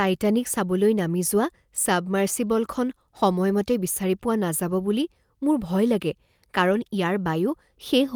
Titanic চাবলৈ নামি যোৱা ছাবমাৰ্চিবলখন সময়মতে বিচাৰি পোৱা নাযাব বুলি মোৰ ভয় লাগে কাৰণ ইয়াৰ বায়ু শেষ